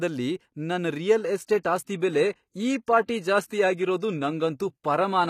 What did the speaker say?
ವರ್ಷದಲ್ಲಿ ನನ್ real estate ಆಸ್ತಿ ಬೆಲೆ ಈ ಪಾಟಿ ಜಾಸ್ತಿ ಆಗಿರೋದು ನಂಗಂತೂ ಪರಮಾನಂದ